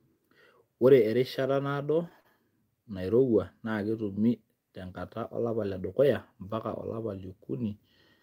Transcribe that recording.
Ore erishata naado nairouwa naa ketumi tenkata olapa ledukuya mpaka olapa liokuni